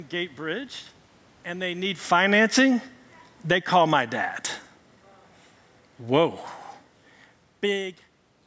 Gate Bridge, and they need financing, they call my dad. Whoa. Big